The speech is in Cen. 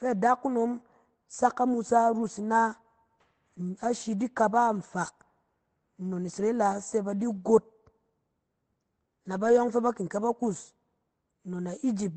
fɛ adakunom kin di sak a musa a rus ina, ashi di kaba nfaa, nnon isrila sɛ ba di got. Na bayɔng fɛ ba kin ka ba kuus, nnon a egypt,